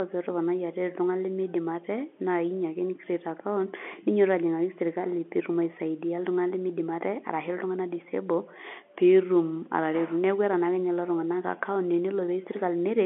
aret ltunganak lemeidim ate na inyo ake ni create account ninyototo ajingaki serkali ltunganak limidim ate ashu ltunganak petum ataretu neaku eeta akenye lolotunganak account pateneyieu serkali neret